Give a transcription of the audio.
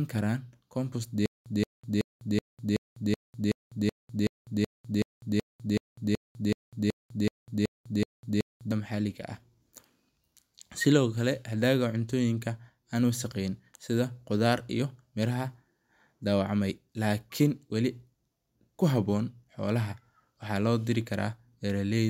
karan compost diyar maxaliga ah sithokale hadaga cuntoyinka an wasaqeyn sitha qudhaar dawac may lakin wali ku habon xolaha waxaa lo diri karaa bera leyda